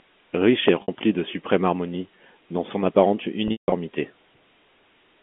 riche et remplie de suprêmes harmonies dans son apparente uniformité.